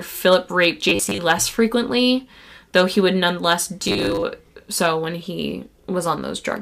Philip raped Jaycee less frequently, though he would nonetheless do so when he was on those drug